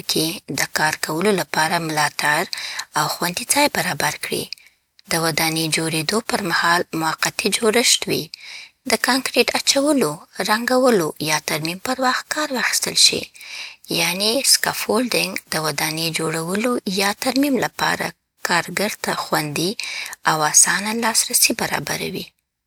کې د کار کولو لپاره ملاتړ او خوندي ځای برابر کړي. د ودانۍ جوړېدو پر مهال موقتي جوړښت وي. د کانکریټ اچولو، رنګولو، یا ترمیم پر وخت کار واخیستل شي. یعنې، سکافولډینګ د ودانۍ جوړولو یا ترمیم لپاره کارګر ته خوندی او اسانه لاسرسی برابروي.